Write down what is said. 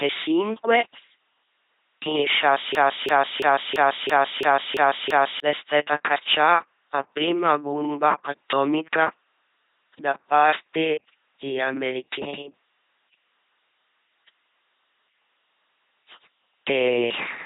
in sciâ l'é stæta cacciâ a primma bomba atomica da parte di americhen. E